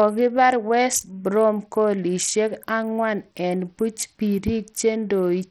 Kokibir West Brom goalishek 4 eng buch biirik cheidoe